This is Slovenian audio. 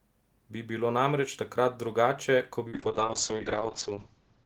Bi bilo namreč takrat drugače, ko bi podal soigralcu?